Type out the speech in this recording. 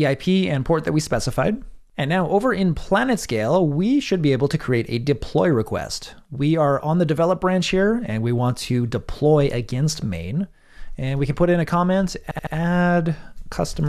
IP and port that we specified. And now over in PlanetScale, we should be able to create a deploy request. We are on the develop branch here and we want to deploy against main. And we can put in a comment, add customer